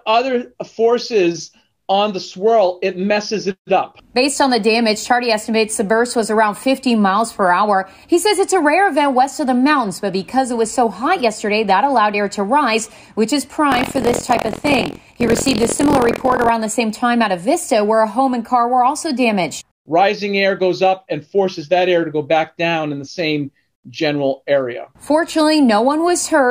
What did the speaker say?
other forces on the swirl, it messes it up. Based on the damage, Tardy estimates the burst was around 50 miles per hour. He says it's a rare event west of the mountains, but because it was so hot yesterday, that allowed air to rise, which is prime for this type of thing. He received a similar report around the same time out of Vista, where a home and car were also damaged. Rising air goes up and forces that air to go back down in the same general area. Fortunately, no one was hurt,